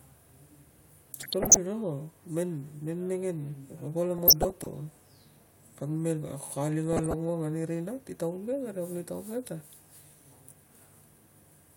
kovek i ro. Men mengen i vil amodot o kalinga longong ani ri nat i taun ke tari nat i taun ke ta